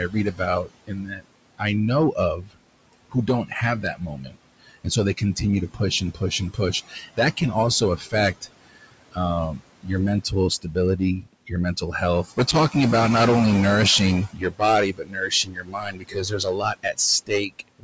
read about, and that I know of who don't have that moment. And so they continue to push and push and push. That can also affect um, your mental stability, your mental health. We're talking about not only nourishing your body, but nourishing your mind because there's a lot at stake